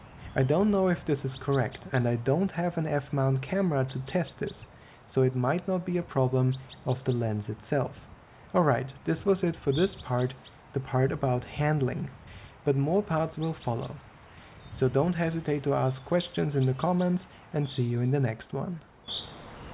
I don't know if this is correct and I don't have an F-mount camera to test this, so it might not be a problem of the lens itself. Alright, this was it for this part, the part about handling, but more parts will follow. So don't hesitate to ask questions in the comments and see you in the next one.